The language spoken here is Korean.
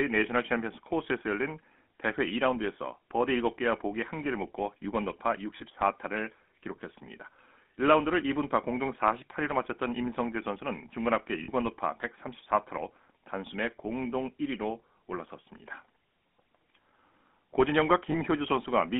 내셔널 챔피언스 코스에서 열린 대회 2라운드에서 버디 7개와 보기 1개를 묶고 6원 더파 64타를 기록했습니다. 1라운드를 2분파 공동 48위로 마쳤던 임성재 선수는 중간 합계 6원 더파 134타로 단숨에 공동 1위로 올라섰습니다. 고진영과 김효주 선수가 미